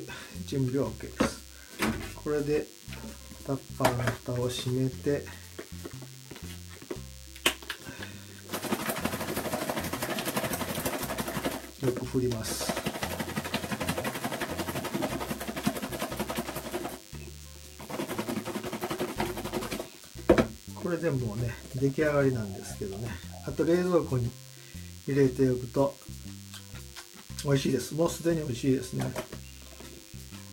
準備は OK ですこれでタッパーの蓋を閉めてよく振りますこれでもうね出来上がりなんですけどねあと冷蔵庫に入れておくと美味しいですもうすでに美味しいですね